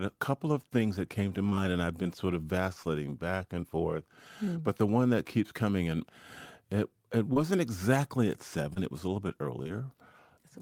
a couple of things that came to mind, and I've been sort of vacillating back and forth. Mm. But the one that keeps coming, and it it wasn't exactly at seven; it was a little bit earlier. That's